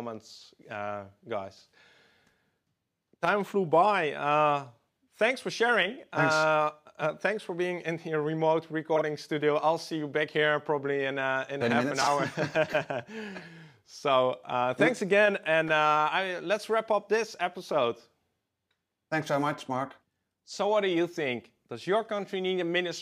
comments, uh, guys. Time flew by. Uh, thanks for sharing. Uh, thanks. Uh, thanks for being in your remote recording studio. I'll see you back here probably in, uh, in half minutes. an hour. so uh, thanks again, and uh, I, let's wrap up this episode. Thanks so much, Marc. So what do you think? Does your country need a ministry